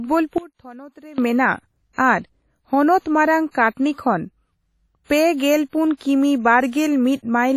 ᱡᱚᱵᱵᱚᱞᱯᱩᱨ ᱛᱷᱚᱱᱚᱛ ᱨᱮ ᱢᱮᱱᱟᱜ ᱟᱨ ᱦᱚᱱᱚᱛ ᱢᱟᱨᱟᱝ ᱠᱟᱴᱱᱤ ᱠᱷᱚᱱ ᱯᱮᱜᱮᱞᱯᱩᱱ ᱠᱤᱢᱤ ᱵᱟᱨᱜᱮᱞ ᱢᱤᱛ ᱢᱟᱭᱤᱞ